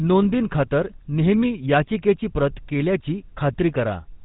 नोंदींखातर नेहमी याचिकेची प्रत केल्याची खात्री करा.